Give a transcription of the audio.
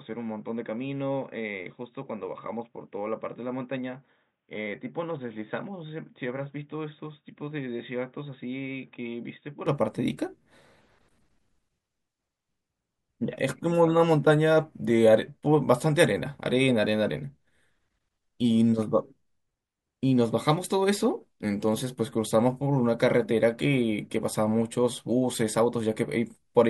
hacer un montón de camino. eh, justo cuando bajamos por toda la parte de la montaña, eh, tipo nos deslizamos. No sé si si habrás visto estos tipos de desiertos así que viste por la parte de Ica. Ya, Es como una montaña de are- pu- bastante arena, arena, arena, arena. Y nos, Y nos bajamos todo eso, entonces pues cruzamos por una carretera que, que pasaba muchos buses, autos, ya que ahí- por ahí